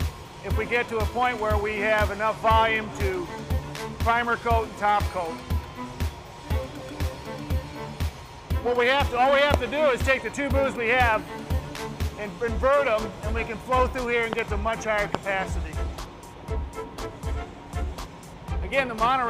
if we get to a point where we have enough volume to primer coat and top coat. What we have to, all we have to do is take the two booths we have and invert them, and we can flow through here and get to much higher capacity. Again, the monorail